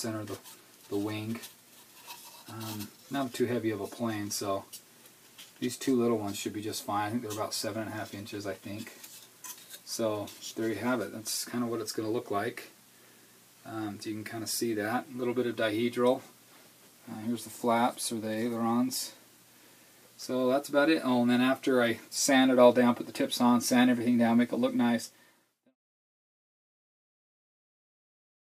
center of the, the wing. Um, not too heavy of a plane, so these two little ones should be just fine. I think they're about seven and a half inches, I think. So there you have it. That's kind of what it's going to look like. Um, so you can kind of see that. A little bit of dihedral. Uh, here's the flaps or the ailerons. So that's about it. Oh, and then after I sand it all down, put the tips on, sand everything down, make it look nice, then I'll cut this out right here and put the servo.